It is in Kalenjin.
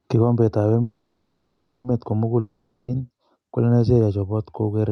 Kikombe ab emet komugul Kole Nigeria chobot kukerge